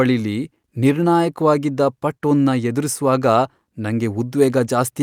ನಿರ್ಣಾಯಕ್ವಾಗಿದ್ದ putt ಒಂದ್ನ ಎದುರಿಸ್ವಾಗ ನಂಗೆ ಉದ್ವೇಗ ಜಾಸ್ತಿ